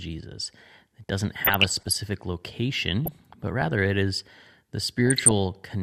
Jesus. It doesn't have a specific location, but rather it is the spiritual